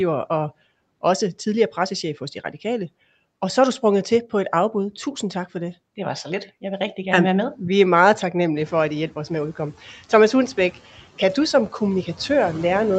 og også tidligere pressechef hos De Radikale. Og så er du sprunget til på et afbud. Tusind tak for det. Det var så lidt. Jeg vil rigtig gerne Am, være med. Vi er meget taknemmelige for, at I hjælper os med at udkomme. Thomas Hundsbæk, kan du som kommunikatør lære noget